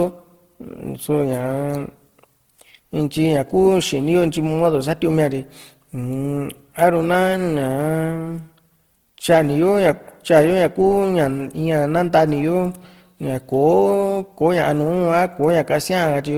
só ñaa intyi ña ku xini yo ntyi modo satiu´n mia tyi uu-m a´ru ná ñaa tyani yo tyaayo ña ku ña in´a ña nantani yo ña kò´o ñá nùù a kò´o ña kasía katyo